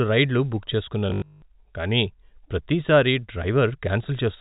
రైడ్లు book చేస్కున్నాను, కానీ ప్రతి సారి డ్రైవర్ క్యాన్సెల్